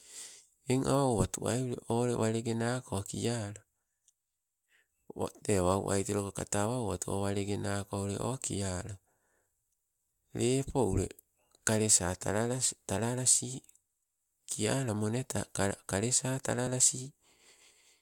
eng awa owatu an, o ule walegenako kiala wau te wau aitoloko kata awa owatu kiala, lepo ule kalesa talalas, talalasi. Kia lamone ta ka kalesa talalasi,